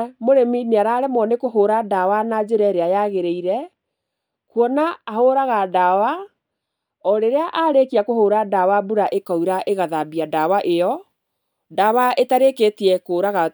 mũrĩmi nĩ araremwo kũhũra ndawa na njĩra ĩrĩa yagĩrĩire, kuona ahũraga ndawa, orĩrĩa arĩkia kũhũra ndawa mbura ĩkaura ĩgathambia ĩyo, ndawa ĩtarĩkĩtie kũraga